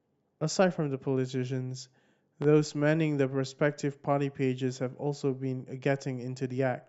aside from the politicians those manning the respective party pages have also been a getting into the act